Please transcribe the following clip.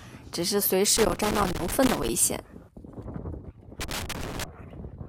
只是随时有沾到牛粪的危险。